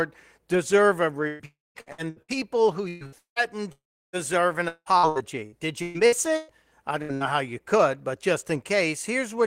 deserve a rebuke, and the people who you threatened deserve an apology. Did you miss it? I don't know how you could, but just in case, here's what